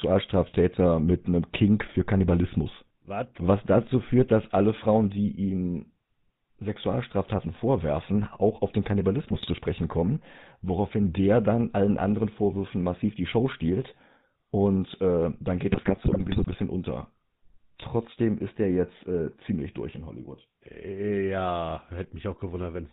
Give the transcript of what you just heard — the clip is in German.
Sexualstraftäter mit einem Kink für Kannibalismus. What? Was dazu führt, dass alle Frauen, die ihm Sexualstraftaten vorwerfen, auch auf den Kannibalismus zu sprechen kommen, woraufhin der dann allen anderen Vorwürfen massiv die Show stiehlt und äh, dann geht das Ganze irgendwie so ein bisschen unter. Trotzdem ist der jetzt äh, ziemlich durch in Hollywood. Äh, ja, hätte mich auch gewundert, wenn es